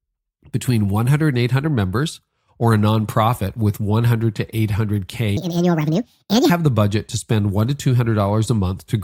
between 100 and 800 members, or a nonprofit with 100 to 800K in annual revenue, and you have the budget to spend one to two hundred dollars a month to